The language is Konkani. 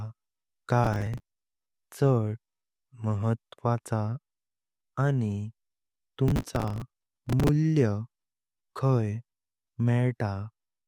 काई चड महत्वाचा आनी तुमचा मुल्य खाई मेळता